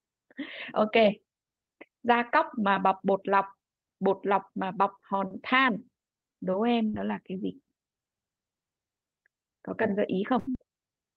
ok da cóc mà bọc bột lọc bột lọc mà bọc hòn than đố em nó là cái gì có cần gợi ý không